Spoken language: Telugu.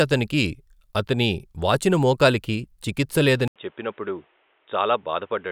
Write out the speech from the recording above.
అతనికి, అతని వాచిన మోకాలికి చికిత్స లేదని చెప్పినప్పుడు చాలా బాధపడ్డాడు.